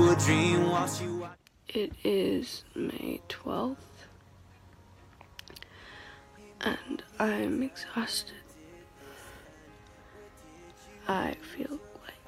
a dream while she... It is May 12th and I'm exhausted. I feel like